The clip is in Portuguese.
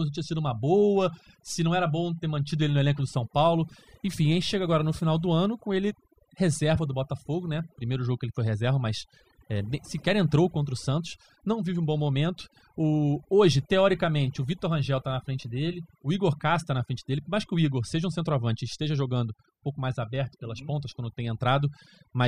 tinha sido uma boa, se não era bom ter mantido ele no elenco do São Paulo. Enfim, a gente chega agora no final do ano com ele reserva do Botafogo, né? Primeiro jogo que ele foi reserva, mas é, sequer entrou contra o Santos, não vive um bom momento. O, hoje, teoricamente, o Vitor Rangel está na frente dele, o Igor Casta está na frente dele, por mais que o Igor seja um centroavante esteja jogando um pouco mais aberto pelas uhum. pontas quando tem entrado, mas